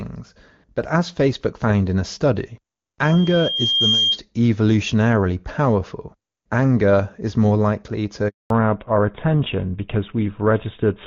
things, but as Facebook found in a study, anger is the most evolutionarily powerful. Anger is more likely to grab our attention because we've registered